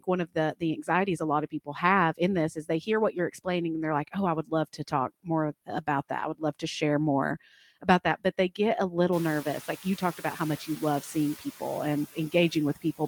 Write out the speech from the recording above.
one of the the anxieties a lot of people have in this is they hear what you're explaining and they're like, "Oh, I would love to talk more about that. I would love to share more about that." But they get a little nervous. Like you talked about how much you love seeing people and engaging with people, but people